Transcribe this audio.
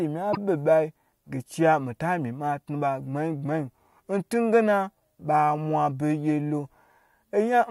nilimi abe nba yi mita mi ma lnu ma tun ba, intugena bamwa begye lo ho yan miya